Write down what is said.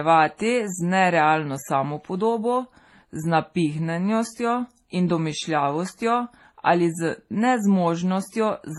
z nerealno samopodobo, z napihnjenostjo in domišljavostjo ali z nezmožnostjo